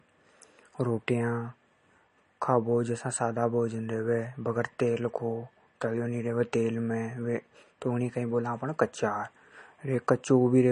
तेल में पकाया आहार हे कई बोले कच्चों आहार। एक कच्चों ऊ भी